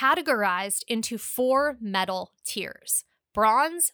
categorized into four metal tiers bronze,